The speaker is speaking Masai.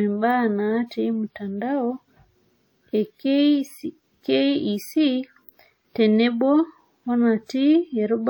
imbaa naati mtandoa e KEC tenebo wonatii erubata